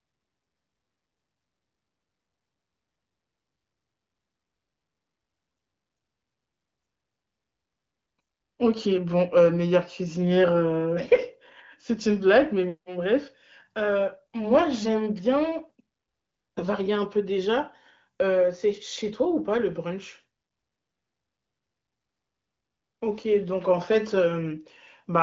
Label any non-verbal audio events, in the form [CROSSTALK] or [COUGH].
Ok, bon, euh, meilleure cuisinière, euh, [LAUGHS] c'est une blague, mais bon, bref. Euh, moi, j'aime bien varier un peu déjà. Euh, c'est chez toi ou pas le brunch? Ok, donc en fait, euh, bah